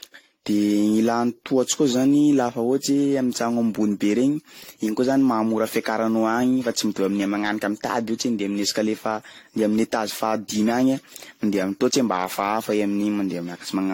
De gny ilà ny tohatry koa zany lafa ohatsy hoe am'tsagno ambony be regny igny koa zany mahamora fiakaranao agny igny fa tsy mitovy amin'iha magnanika am'tady ohatsy hoe ndeha amin'ny escalier fa andeha amin'ny étage fahadimy agny iha andeha am'tohatry hoe mba hafahafa iha amin'igny mandeha miakatry magnany.